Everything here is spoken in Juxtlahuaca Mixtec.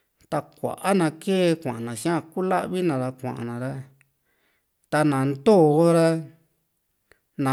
ta kuaa na kee kuaana siaa kuu la´vi na ra kuana ra ta na ntoo´ra na